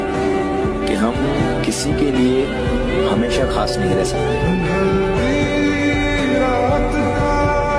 कि हम किसी के लिए हमेशा खास नहीं रह सकते